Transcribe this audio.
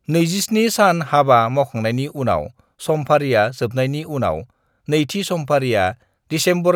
"27 सान हाबा मावखांनायनि उनाव समफारिआ जोबनायनि उनाव , नैथि समफारिआ दिसेम्बरनि